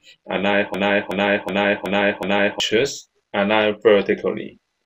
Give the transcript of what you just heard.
align choose align vertically.